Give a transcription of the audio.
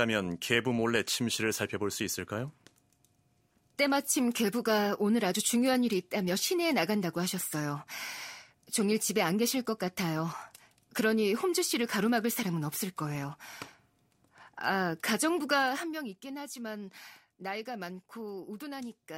가면 개부 몰래 침실을 살펴볼 수 있을까요? 때마침 계부가 오늘 아주 중요한 일이 있다며 시내에 나간다고 하셨어요. 종일 집에 안 계실 것 같아요. 그러니 홈즈 씨를 가로막을 사람은 없을 거예요. 아, 가정부가 한 명 있긴 하지만 나이가 많고 우둔하니까